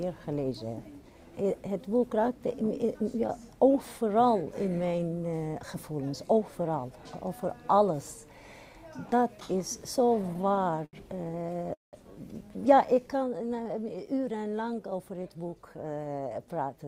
keer gelezen heb. Het boek raakte ja, overal in mijn eh, gevoelens, overal, over alles. Dat is zo waar. Eh, ja, ik kan urenlang over het boek eh, praten.